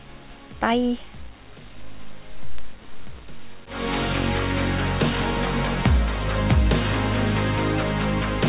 Bye.